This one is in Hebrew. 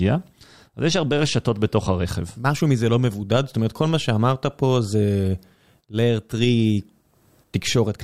אז יש הרבה רשתות בתוך הרכב. משהו מזה לא מבודד? זאת אומרת, כל מה שאמרת פה זה layer 3 תקשורת